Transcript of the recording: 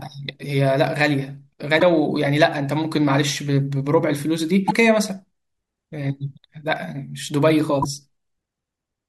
هي لا غالية غالية ويعني لا انت ممكن معلش ب- ب- بربع الفلوس دي تركيا مثلا يعني لا مش دبي خالص